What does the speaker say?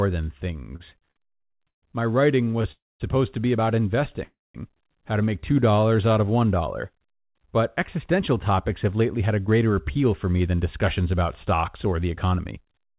than things. My writing was supposed to be about investing, how to make $2 out of $1. But existential topics have lately had a greater appeal for me than discussions about stocks or the economy.